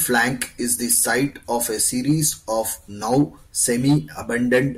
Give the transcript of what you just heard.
flank is the site of a series of now-semi-abandoned